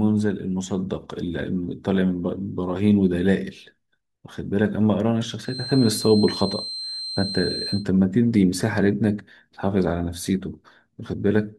المنزل المصدق اللي طالع من بر- براهين ودلائل واخد بالك أما قراءة الشخصية تحتمل الصواب والخطأ فأنت أنت لما تدي مساحة لابنك تحافظ على نفسيته واخد بالك